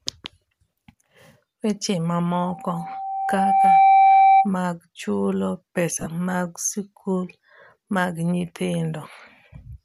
weche mamoko kaka mag chulo pesa mag sikul mag nyithindo.